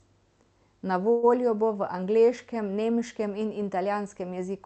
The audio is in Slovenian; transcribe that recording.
Na voljo bo v angleškem, nemškem in italijanskem jeziku.